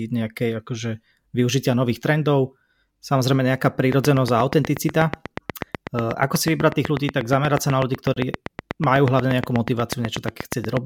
nejakej akože využitia nových trendov, samozrejme nejaká prírodzenosť a autenticita. E, ako si vybrať tých ľudí, tak zamerať sa na ľudí, ktorí majú hlavne nejakú motiváciu niečo také chcieť robiť,